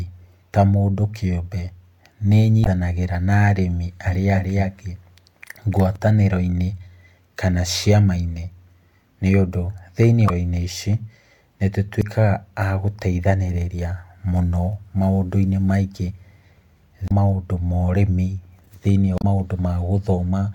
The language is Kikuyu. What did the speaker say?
ta mũndũ kĩũmbe, nĩ nyitanagĩra na arĩmi arĩa angĩ ngwatanĩro-inĩ kama ciama-inĩ, nĩ ũndũ thĩinĩ ngwatanĩro-inĩ ici nĩ tũtwĩkaga agũteithanĩrĩria mũno maũndũ-inĩ maingĩ , maũndũ ma ũrĩmi, thĩiniĩ maũndũ ma gũthoma,